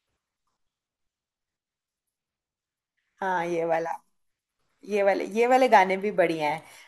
हाँ ये वाला ये वाले ये वाले गाने भी बढ़िया हैं